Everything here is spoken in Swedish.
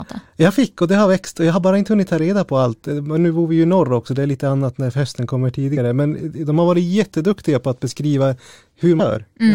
då? Jag fick och det har växt och jag har bara inte hunnit ta reda på allt. Men nu bor vi ju norr också, det är lite annat när hösten kommer tidigare. Men de har varit jätteduktiga på att beskriva hur man gör, mm.